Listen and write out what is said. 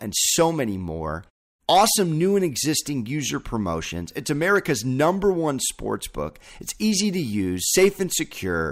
and so many more. Awesome new and existing user promotions. It's America's number one sports book. It's easy to use, safe and secure.